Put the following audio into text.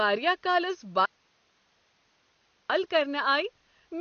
واریاہ کالس بند بحال کرنہٕ آیہ